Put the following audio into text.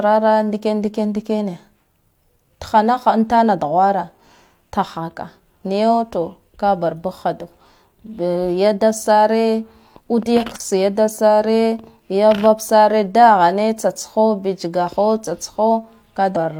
thrara ndiken ndiken ndiken t hanahha untan duhwara tahaka niyo to ka bara bugha duh ya dad sare ud ya kskse ya dad sare, ya bab sare dahana tsatsho bichga ho tsatsho kada bara